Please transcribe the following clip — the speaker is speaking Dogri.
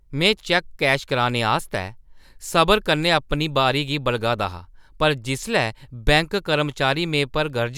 में चैक्क कैश कराने आस्तै सबरै कन्नै अपनी बारी गी बलगा दा हा पर जिसलै बैंक कर्मचारी मेरे पर गरजेआ